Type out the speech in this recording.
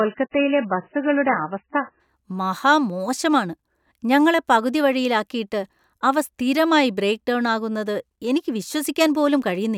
കൊൽക്കത്തയിലെ ബസുകളുടെ അവസ്ഥ മഹാമോശമാണ്! ഞങ്ങളെ പകുതിവഴിയിലാക്കിയിട്ട് അവ സ്ഥിരമായി ബ്രേക്ക് ഡൗൺ ആകുന്നത് എനിക്ക് വിശ്വസിക്കാൻ പോലും കഴിയുന്നില്ല.